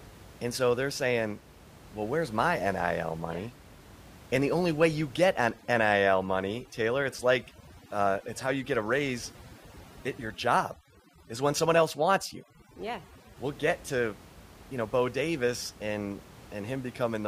And so they're saying, well, where's my NIL money? And the only way you get an NIL money, Taylor, it's like uh, it's how you get a raise at your job is when someone else wants you. Yeah. We'll get to, you know, Bo Davis and and him becoming the